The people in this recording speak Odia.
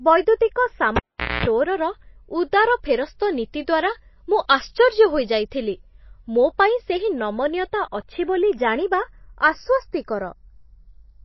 ବୈଦ୍ୟୁତିକ ସାମଗ୍ରୀ ଷ୍ଟୋର୍‌ର ଉଦାର ଫେରସ୍ତ ନୀତି ଦ୍ୱାରା ମୁଁ ଆଶ୍ଚର୍ଯ୍ୟ ହୋଇଯାଇଥିଲି, ମୋ ପାଇଁ ସେହି ନମନୀୟତା ଅଛି ବୋଲି ଜାଣିବା ଆଶ୍ୱସ୍ତିକର